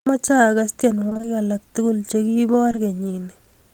Amache agaas tyenwogik alak tugul chegiboor kenyini